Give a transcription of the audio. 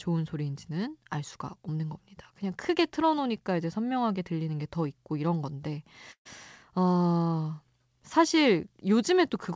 좋은 소리인지는 알 수가 없는 겁니다. 그냥 크게 틀어놓으니까 이제 선명하게 들리는 게 더 있고 이런 건데, 어, 사실 요즘에 또 그것도